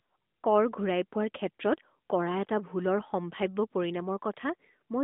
কৰ ঘূৰাই পোৱাৰ ক্ষেত্ৰত কৰা এটা ভুলৰ সম্ভাব্য পৰিণামৰ কথা